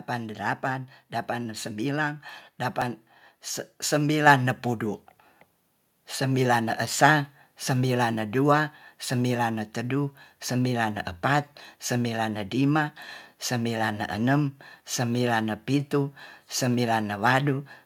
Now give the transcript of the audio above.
lapane lapane lapan lapa ne sembilan lapan se-sembilan ne pudusembila ne esa sembilan ne dua sembilan ne tedu sembilan ne epat sebilan ne lima sembilan ne enem sembilan ne pitu sembila ne wadu